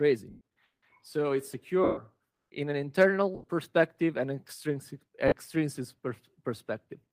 crazy. So it's secure in an internal perspective and extrinsic, extrinsic perspective.